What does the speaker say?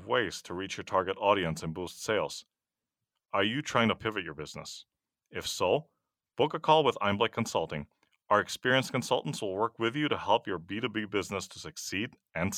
ways to reach your target audience and boost sales? Are you trying to pivot your business? If so, book a call with Einblick Consulting. Our experienced consultants will work with you to help your B2B business to succeed and